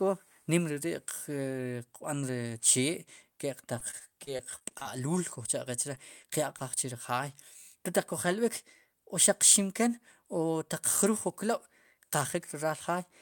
xk'o nim re ri' ri qb'an ri chee keqtaq b'aluul kuj cha'qe chre qya'qaj chu ri jaay taq kujelb'ik o xaq qximken o taq jruj wu klob' kqajik ri raal jaay